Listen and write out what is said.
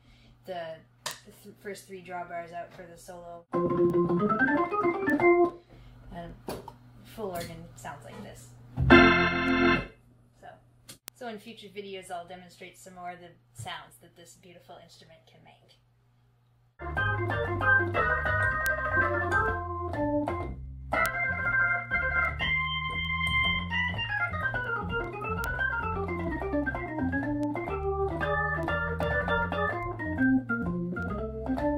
The, the th first three drawbars out for the solo. And full organ sounds like this. So in future videos, I'll demonstrate some more of the sounds that this beautiful instrument can make.